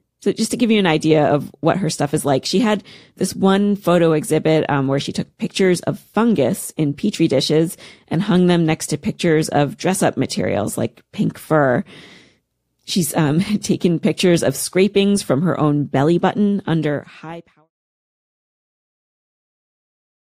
so just to give you an idea of what her stuff is like, she had this one photo exhibit um, where she took pictures of fungus in petri dishes and hung them next to pictures of dress-up materials like pink fur. She's um, taken pictures of scrapings from her own belly button under high-powered microscopes. She did this other